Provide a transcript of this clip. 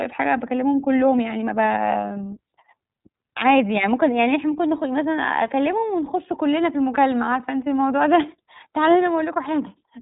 في حاجه بكلمهم كلهم يعني ما ب... عادي يعني ممكن يعني احنا ممكن نخ... مثلا اكلمهم ونخش كلنا في المكالمه عارفه انت الموضوع ده تعالوا هنا اقول لكم حاجه